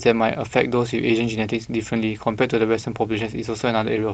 that might affect those with Asian genetics differently compared to western populations is also another area of